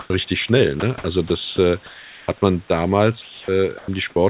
richtig schnell, ne? Also, das äh, hat man damals, äh, haben die sportlichsten